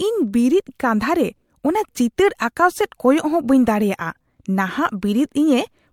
ᱤᱧ ᱵᱤᱨᱤᱫ ᱠᱟᱸᱫᱷᱟ ᱨᱮ ᱚᱱᱟ ᱪᱤᱛᱟᱹᱨ ᱟᱸᱠᱟᱣ ᱥᱮᱫ ᱠᱚᱭᱚᱜ ᱦᱚᱸ ᱵᱟᱹᱧ ᱫᱟᱲᱮᱭᱟᱜᱼᱟ; ᱱᱟᱦᱟᱜ ᱵᱤᱨᱤᱫ ᱤᱧᱮ